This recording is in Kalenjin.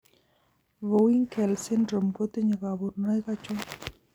Vohwinkel syndrome kotinye kaborunoik achon?